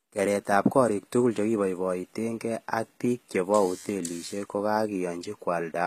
Keret ab korik tugul chekibaibatenken ak bik chebo hotelishek kokakyanchi koalda